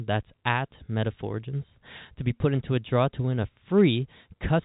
That's at Metaphorigins to be put into a draw to win a free